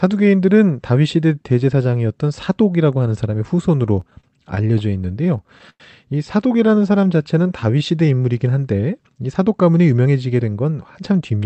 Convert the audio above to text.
사두개인들은 다윗 시대 대제사장이었던 사독이라고 하는 사람의 후손으로 알려져 있는데요. 이 사독이라는 사람 자체는 다윗 시대 인물이긴 한데 이 사독 가문이 유명해지게 된 건 한참 뒤입니다.